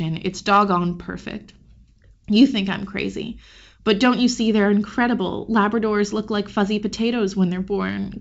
It's doggone perfect. You think I'm crazy. But don't you see they're incredible? Labradors look like fuzzy potatoes when they're born.